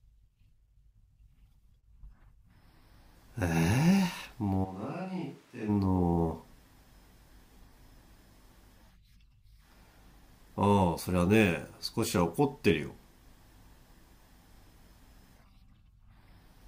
ええー、もう何言ってんの。ああ、そりゃね、少しは怒ってるよ。